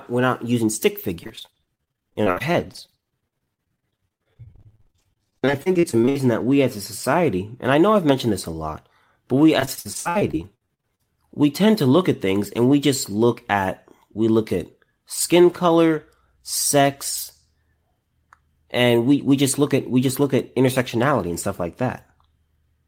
we're not using stick figures in our heads. And I think it's amazing that we as a society, and I know I've mentioned this a lot, but we as a society, we tend to look at things and we just look at we look at skin color, sex, and we, we just look at we just look at intersectionality and stuff like that.